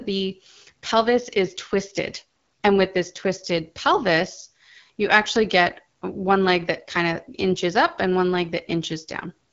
the pelvis is twisted. And with this twisted pelvis, you actually get one leg that kind of inches up and one leg that inches down.